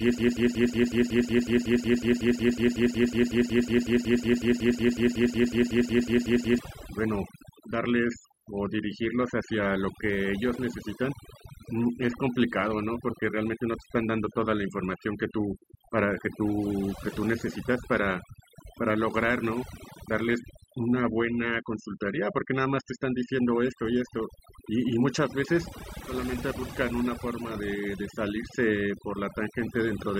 bueno, darles o dirigirlos hacia lo que ellos necesitan Mm, Es complicado, ¿no? Porque realmente no te están dando toda la información que tú para que tú que tú necesitas para para lograr, ¿no? Darles una buena consultoría, porque nada más te están diciendo esto y esto y, y muchas veces solamente buscan una forma de, de salirse por la tangente dentro de